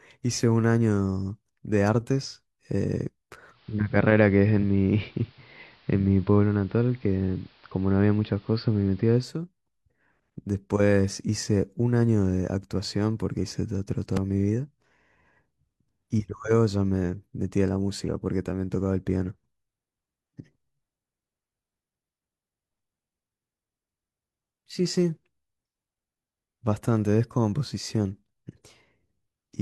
hice un año de artes, eh, una carrera que es en mi, en mi pueblo natal, que como no había muchas cosas me metí a eso. Después hice un año de actuación porque hice teatro toda mi vida. Y luego ya me metí a la música porque también tocaba el piano. Sí, sí, bastante, es composición. ¿Y